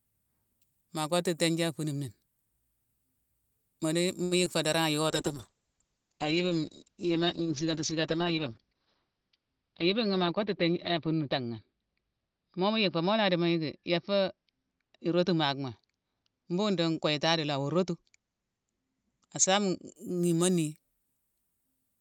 ma kottu tinja afunune ni; mu di mu yick fo dorong a yotatimo, a yibine-yéma-nsickade-nsickatima a yibine. A yibine ghi, ma kottu tinjima affuntame ghi ni. Mo mu yick fo, mo la di mo yicki ya fé irotumakhma lé. Mbhughune dongh koytadi lo; a wo rotu. A saame-n-nimo nii.